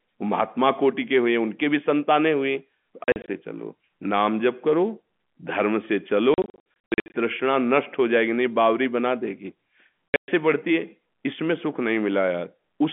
वो महात्मा कोटि के हुए उनके भी संतानें हुई तो ऐसे चलो नाम जप करो धर्म से चलो तो ये तृष्णा नष्ट हो जाएगी नहीं बावरी बना देगी कैसे बढ़ती है इसमें सुख नहीं मिला यार